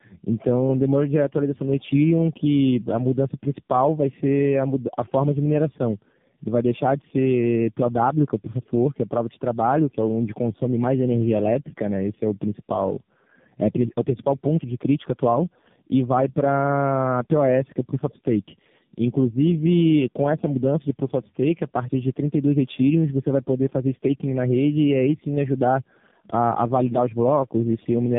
Então, demora de atualização do Ethereum, que a mudança principal vai ser a, a forma de mineração. Ele vai deixar de ser POW, que é o Proof of Work, que é a prova de trabalho, que é onde consome mais energia elétrica, né? Esse é o principal é, é o principal ponto de crítica atual e vai para a POS, que é Proof of Stake. Inclusive, com essa mudança de Proof of Stake, a partir de 32 Ethereum, você vai poder fazer staking na rede e aí sim ajudar a, a validar os blocos e ser um